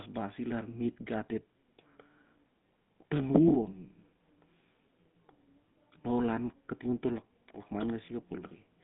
basbas dit, lar me't gat ep tan wuvur on. Na ol lan kating onto lakman ngasik ap ol reh.